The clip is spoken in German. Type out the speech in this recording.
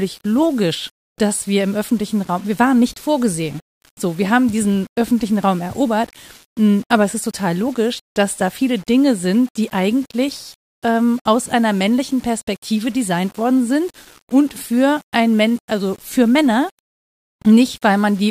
logisch, dass wir im öffentlichen Raum, wir waren nicht vorgesehen. So, wir haben diesen öffentlichen Raum erobert, hm, aber es ist total logisch, dass da viele Dinge sind, die eigentlich ähm, aus einer männlichen Perspektive designt worden sind und für ein Män also für Männer nicht, weil man die